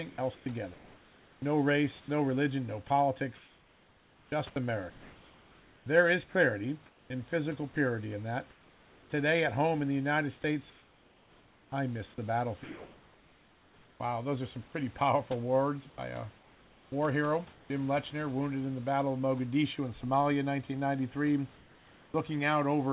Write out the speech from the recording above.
else together. No race, no religion, no politics, just Americans. There is clarity and physical purity in that. Today at home in the United States, I miss the battlefield. Wow, those are some pretty powerful words by a war hero, Jim Lechner, wounded in the Battle of Mogadishu in Somalia in 1993, looking out over